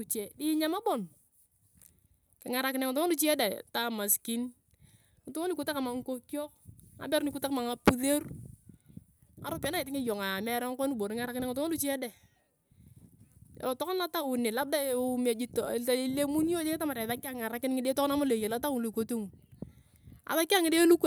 luche. ni inyam bon, kingarakinea ngitunga luche deng. toa amasikin, ngitunga lu ikote kama ngikokiok, nyabeur na ikote kama ngikokiok, nyabeur na ikote kama ngapuseur, ngaropiyae na itingea iyongaa meere ngakon bon, kingarakinea ngutunga deng. Tolot tokona letaun ne, labda iyong jik atamar asaki ayong akingarakia ngide lu eyaa, tokona lofaun lu ikote ngulu, asaki ayong ngidee